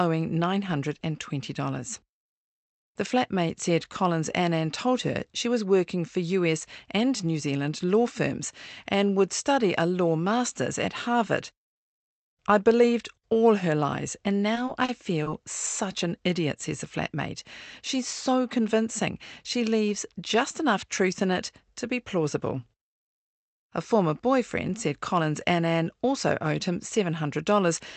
owing $920. The flatmate said Collins Annan told her she was working for US and New Zealand law firms and would study a law master's at Harvard. I believed all her lies, and now I feel such an idiot, says the flatmate. She's so convincing. She leaves just enough truth in it to be plausible. A former boyfriend said Collins Annan also owed him $700